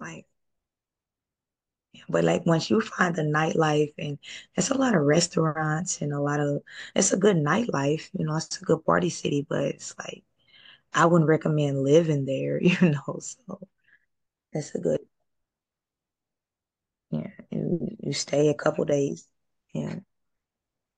like yeah, but like once you find the nightlife and there's a lot of restaurants and a lot of it's a good nightlife, you know, it's a good party city, but it's like I wouldn't recommend living there, you know. So it's a good yeah. And you stay a couple days. Yeah.